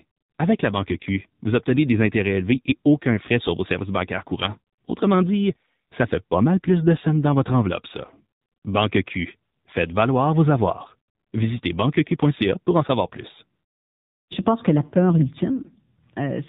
Avec la banque Q, vous obtenez des intérêts élevés et aucun frais sur vos services bancaires courants. Autrement dit, ça fait pas mal plus de scènes dans votre enveloppe, ça. Banque Q, faites valoir vos avoirs. Visitez banqueq.ca pour en savoir plus. Je pense que la peur ultime, euh,